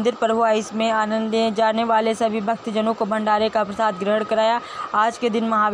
मंदिर पर हुआ इसमें आनंद ले जाने वाले सभी भक्तजनों को भंडारे का प्रसाद ग्रहण कराया आज के दिन महावीर